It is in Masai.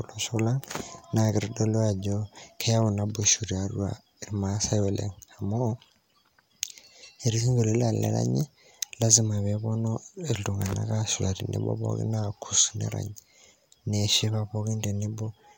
tolosho lang' naa kitodolu ajo keyau naboisho tiatua irnaasai oleng' amu, etii isinkolioti laa teneranyi lazima pee eponu iltung'anak aashula tenebo pookin aakus, nerany', neshipa pooki tenebo,